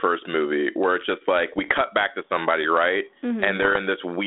first movie where it's just like we cut back to somebody right mm-hmm. and they're in this